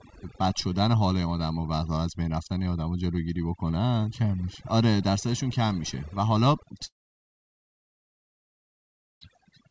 بد شدن حال این آدما و از بین رفتن این آدما جلوگیری بکنن کم میشه آره درصدشون کم میشه و حالا چیزی